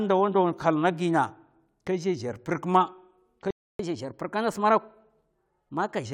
ndawa ndawa in kalna gina kaza zhèr prik ma kaza zhèr prika ngas dok maka